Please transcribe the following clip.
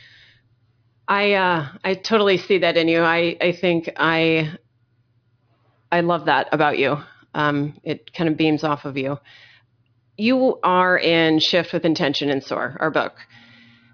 I uh, I totally see that in you. I I think I I love that about you. Um, it kind of beams off of you. You are in Shift with Intention and Soar, our book.